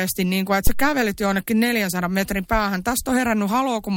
niin kuin, että sä kävelit jonnekin 400 metrin päähän. Tästä on herännyt haloo, kun